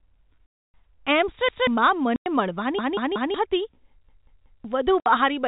એમ્સ્ટર્ડમમાં મને મળવાની અપેક્ષા હતી, તેનાથી વધુ બહારી